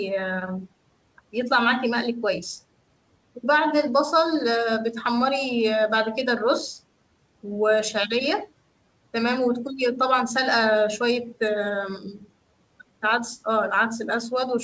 آه، يطلع معاكي مقلي كويس وبعد البصل آه، بتحمري آه، بعد كده الرز وشعرية تمام وتكوني طبعا سلقة شوية آم، عدس اه العدس الأسود